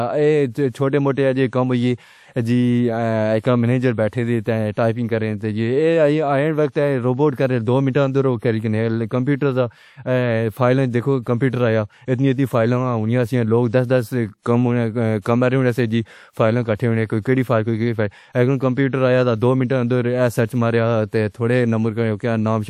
آہا، اے چھوٹے موٹے کام ہوئی گے جی۔ اے اے کام منیجر بیٹھے دے ٹائیپنگ کرنے جے۔ اے او وقت ہے، اے کام ربورٹ دو منٹاں اندر کرنے جی۔ کمپیوٹر دا اے اے فائلاں دیکھو، کمپیوٹر آیا۔ پہلے اتنی اتنی فائلاں ہونیاسن، تے دس دس لوگ کام کرنے ہونڑےسن۔ فائلاں کٹھیاں ہوڑیاں سن، کوئی کیڑی کوئی کیڑی فائل۔ ایک کمپیوٹر آیا، دو منٹاں اندر اے سرچ ماریا، تھوڑے جے نمبر انٹر کرنے آں، نام